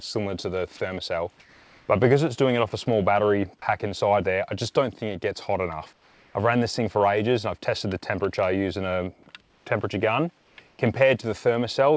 similar to the Thermacell. But because it's doing it off a small battery pack inside there, I just don't think it gets hot enough. I've ran this thing for ages and I've tested the temperature using a temperature gun. Compared to the thermacell,